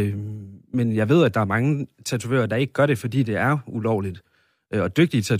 Øh, men jeg ved, at der er mange tatovører, der ikke gør det, fordi det er ulovligt. Øh, og dygtige